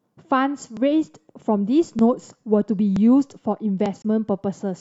funds raised from these notes were to be used for investment purposes